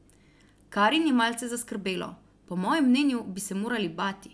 Karin je malce zaskrbelo: "Po mojem mnenju bi se morali bati.